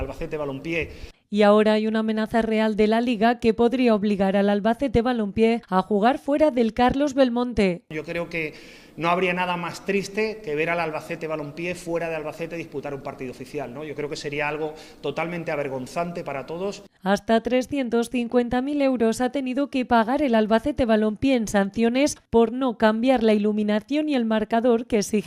Albacete Balompié y ahora hay una amenaza real de la liga que podría obligar al Albacete Balompié a jugar fuera del Carlos Belmonte. Yo creo que no habría nada más triste que ver al Albacete Balompié fuera de Albacete disputar un partido oficial, ¿no? Yo creo que sería algo totalmente avergonzante para todos. Hasta 350.000 euros ha tenido que pagar el Albacete Balompié en sanciones por no cambiar la iluminación y el marcador que exige